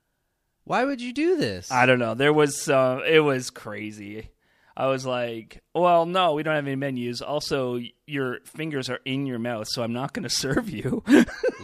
Why would you do this? I don't know. There was uh, it was crazy. I was like, "Well, no, we don't have any menus. Also, your fingers are in your mouth, so I'm not going to serve you."